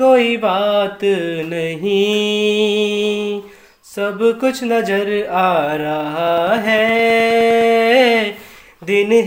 कोई बात नहीं सब कुछ नजर आ रहा है दिन